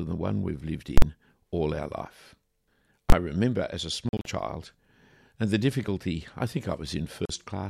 than the one we've lived in all our life. I remember as a small child, and uh, the difficulty, I think I was in first class,